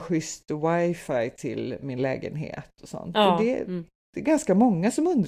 schysst wifi till min lägenhet och sånt. Ja. Och det, mm. det, är ganska många som undrar